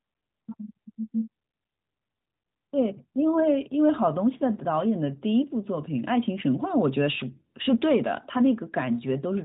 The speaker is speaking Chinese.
对，因为因为好东西的导演的第一部作品《爱情神话》，我觉得是是对的，他那个感觉都是